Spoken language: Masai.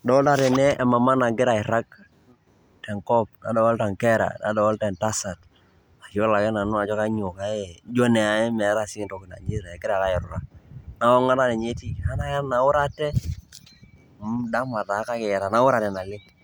Adolta tene emama nagira airrag tenkop, nadolta nkera ,nadolta entasat, mayiolo ake nanu ajo kanyioo kake, ijo naa meeta si entoki najito egira ake airura. Na ong'ata ninye etii, enaa ketanaurate, amu dama taa kake etanaurate naleng'.